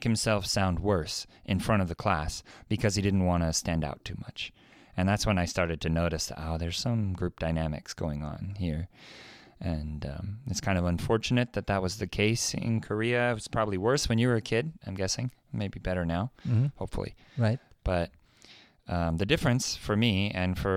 himself sound worse in front of the class because he didn't want to stand out too much. And that's when I started to notice, oh, there's some group dynamics going on here. And um, it's kind of unfortunate that that was the case in Korea. It was probably worse when you were a kid, I'm guessing. Maybe better now, mm-hmm. hopefully. Right. But um, the difference for me and